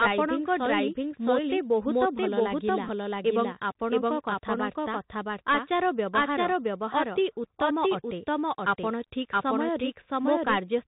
ଆପଣଙ୍କ ଡ୍ରାଇଭିଂ ଶୈଳୀ ମୋତେ ବହୁତ ଭଲ ଲାଗିଲା ଏବଂ ଆପଣଙ୍କ କଥାବାର୍ତ୍ତା, ଆଚାର ବ୍ୟବହାର ଅତି ଉତ୍ତମ ଅଟେ ଆପଣ ଠିକ୍ ସମୟରେ ମୋ'